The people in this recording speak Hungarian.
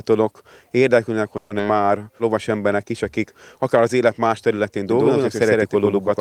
fiatalok érdeklődnek, hanem már lovas emberek is, akik akár az élet más területén dolgoznak, és szeretik a lobukat, saját